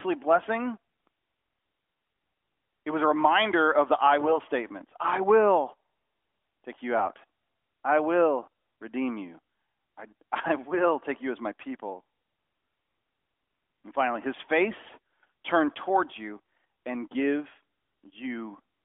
blessing it was a reminder of the I will statements I will take you out, I will redeem you, I, I will take you as my people. And finally, his face turned towards you and give you